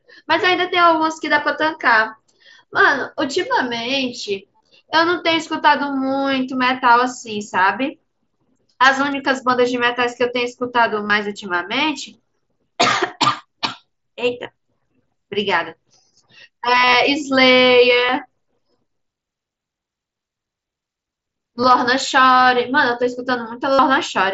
Mas ainda tem algumas que dá pra tancar. Mano, ultimamente eu não tenho escutado muito metal assim, sabe? As únicas bandas de metais que eu tenho escutado mais ultimamente. Eita, obrigada. É Slayer, Lorna Shore. Mano, eu tô escutando muita Lorna Shore